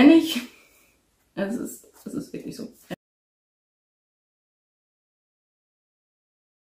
ich, es ist, ist wirklich so,